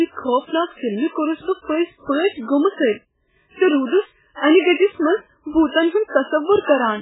خوفناک فلمہ كورٗس بہٕ پٕزۍپٲٹھۍ گٗمہٕ سٕرۍ تہٕ رودس انیہِ گٕٹس منز بوتن ہنٛد تصور کران۔